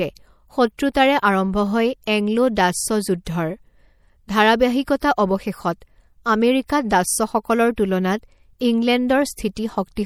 শত্ৰুতাৰে আৰম্ভ হয় এংলো-ডাচ্চ যুদ্ধৰ ধাৰাবাহিকতা অৱশেষত আমেৰিকাত ডাচ্চসকলৰ তুলনাত ইংলেণ্ডৰ স্থিতি